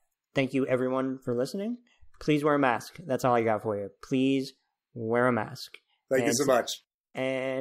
thank you everyone for listening please wear a mask that's all i got for you please wear a mask thank and, you so much and